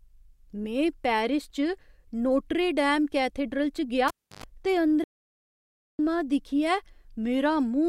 में पेरिस च Notre Dame cathedral च गेआ, ते अंदरै दिक्खियै मेरा मूंह्